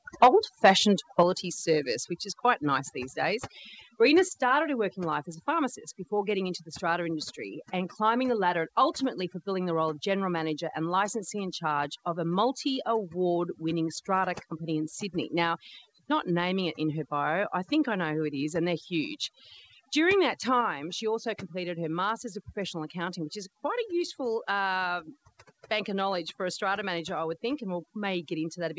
old fashioned quality service, which is quite nice these days. Reena started her working life as a pharmacist before getting into the strata industry and climbing the ladder and ultimately fulfilling the role of general manager and licensee in charge of a multi award winning strata company in Sydney. Now, she's not naming it in her bio. I think I know who it is, and they're huge. During that time, she also completed her Master's of Professional Accounting, which is quite a useful uh, bank of knowledge for a strata manager, I would think, and we'll may get into that a